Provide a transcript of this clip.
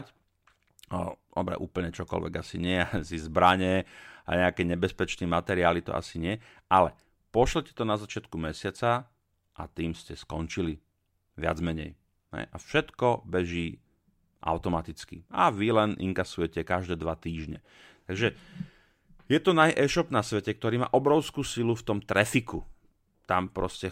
Dobre, úplne čokoľvek asi nie, asi zbranie a nejaké nebezpečné materiály to asi nie, ale pošlete to na začiatku mesiaca a tým ste skončili. Viac menej. A všetko beží automaticky. A vy len inkasujete každé dva týždne. Takže je to naj-e-shop na svete, ktorý má obrovskú silu v tom trafiku. Tam proste